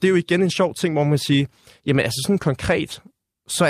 det er jo igen en sjov ting, hvor man kan sige, jamen altså sådan konkret, så